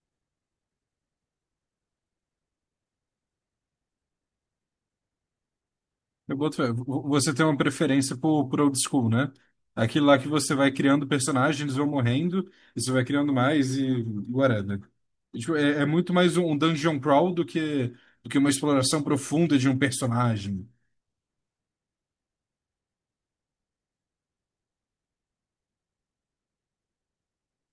Eu boto fé. V- Você tem uma preferência por, por old school, né? Aquilo lá que você vai criando personagens, eles vão morrendo, e você vai criando mais e whatever. E, tipo, é, é muito mais um um dungeon crawl do que, do que uma exploração profunda de um personagem.